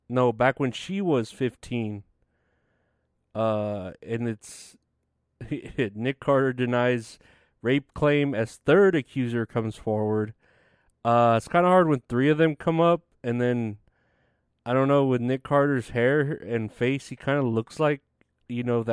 no, back when she was 15. Uh, and it's Nick Carter denies rape claim as third accuser comes forward. Uh, it's kind of hard when three of them come up, and then I don't know with Nick Carter's hair and face, he kind of looks like you know